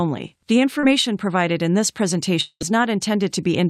only. The information provided in this presentation is not intended to be